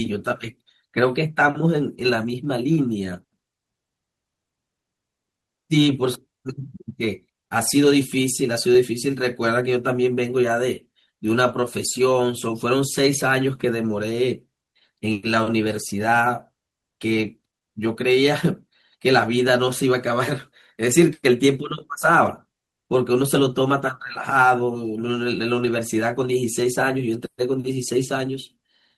yo también creo que estamos en, en la misma línea. Sí, por supuesto que ha sido difícil, ha sido difícil. Recuerda que yo también vengo ya de, de una profesión, son, fueron seis años que demoré en la universidad, que yo creía que la vida no se iba a acabar, es decir, que el tiempo no pasaba, porque uno se lo toma tan relajado, uno en en la universidad con 16 años, yo entré con 16 años